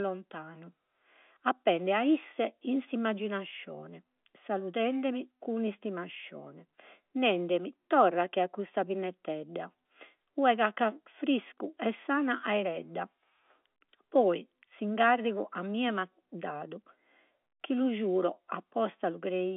lontanu, apende a isse in s'immagginascione, saludendemi cun nendemi, torrache a custa pinnettedda 'ue friscu e sana aeredda, poi s'ingarrigu a mie dadu, chi lu giuro apposta lu creia